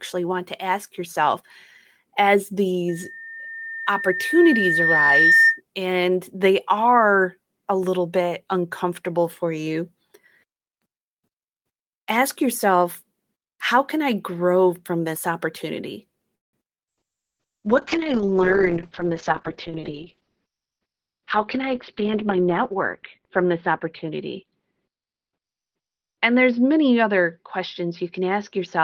actually want to ask yourself as these opportunities arise and they are a little bit uncomfortable for you, ask yourself how can I grow from this opportunity? What can I learn from this opportunity? How can I expand my network from this opportunity? And there's many other questions you can ask yourself,